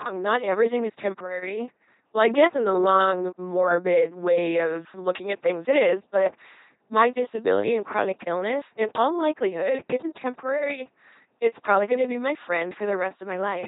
wrong, not everything is temporary. Well, I guess in the long, morbid way of looking at things, it is, but my disability and chronic illness, in all likelihood, isn't temporary. It's probably going to be my friend for the rest of my life.